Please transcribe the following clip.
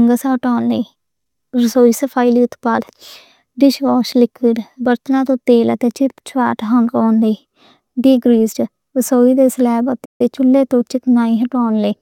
چکنائی ساਫ਼ توں لے رسوئی صفائی لئی۔ اُتپاد ڈِش واش لیکوئڈ، برتنہ توں تیل اور چِپ چِپ ہٹاؤن لئی ڈیگریزر، رسوئی دی سِلیب اُتے بگڑا گریس لئی۔